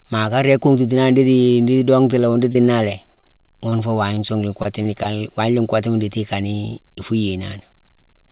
Maa ka ringi kontitina ni nditii ndi donghtu langhi oo nditi naa léé, ghune nfé wagne nsungh nlhaa nkottu ni ikane wagne la nkottu ndithi ikanii ifuu yéyenani.